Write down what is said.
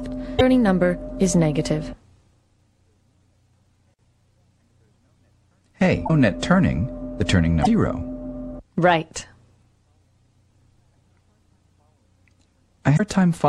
turning number is negative. Hey, no net turning, the turning zero. Right. I hard time